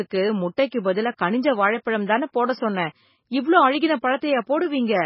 முட்டைக்கு பதிலா கனிஞ்ச வாழைப்பழம் தானே போட சொன்னேன், இவ்ளோ அழுகின பழத்தையா போடுவீங்க.